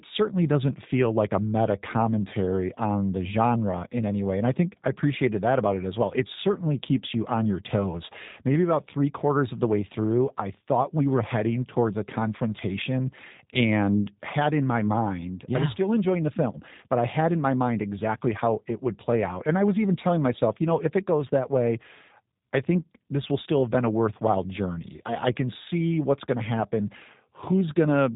certainly doesn't feel like a meta commentary on the genre in any way. And I think I appreciated that about it as well. It certainly keeps you on your toes. Maybe about three quarters of the way through, I thought we were heading towards a confrontation and had in my mind, yeah. I was still enjoying the film, but I had in my mind exactly how it would play out. And I was even telling myself, you know, if it goes that way, I think this will still have been a worthwhile journey. I, I can see what's going to happen who's going to